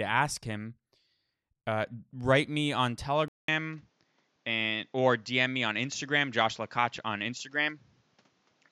to ask him, uh, write me on Telegram and or DM me on Instagram, Josh Lakach on Instagram